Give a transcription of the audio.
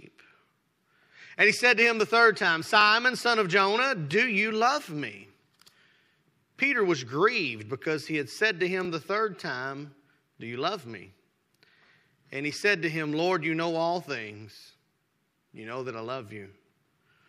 And he said to him the third time, Simon, son of Jonah, do you love me? Peter was grieved because he had said to him the third time, Do you love me? And he said to him, Lord, you know all things. You know that I love you.